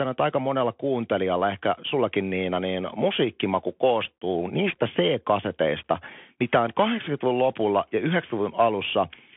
että aika monella kuuntelijalla, ehkä sullakin Niina, niin musiikkimaku koostuu niistä C-kaseteista, mitä on 80-luvun lopulla ja 90-luvun alussa –